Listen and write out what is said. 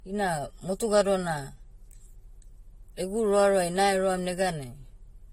Ina motu gado na, egu roaroai naeroam neganai,